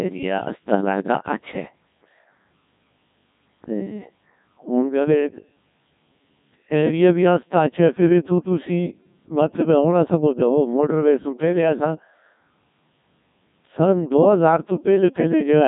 اچھیریا اسطلاگہ اچھے۔ تے ہون گلے اک ایریا بھی اسطلاچ ہے فیری تو تسی مطلب ہے، ہون اسنگو دیکھو موٹر ویس ہون پہلے ہیں سان، سن دوہزار تو پہلے پہلے جڑا